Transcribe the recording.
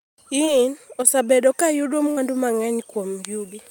Yin osebedo ka yudo mwandu mang’eny kuom yugi.